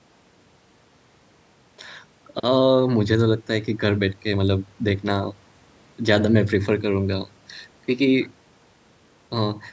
अ, मुझे तो लगता है कि घर बैठ के मतलब देखना ज्यादा मैं प्रेफर करूंगा क्योंकि अ,